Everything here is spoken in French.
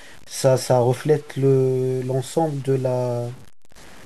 ça ça reflète le l'ensemble de la